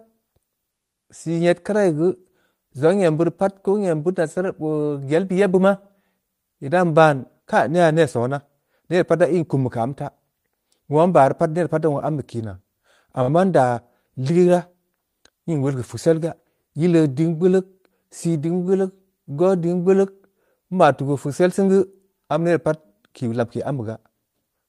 sii nyed karak ya geu. zongha nyem beurii geu pat, ko nyem yel pii yebbeu maa, ii dan baan, kai! Neyha neh sonaa, nere ppat da iin kum be keu amta, wongha nba rii pat, nere pat da ambe kiinaa, amma ndaa ligeuraa. nyig wol keu puksel gaa. yile ding gbeuleuk, sii ding gbeuleuk, gooh ding gbeuleuk, nma tuu keu puksel sen geu, am nere pat kii lamke ambe gaa,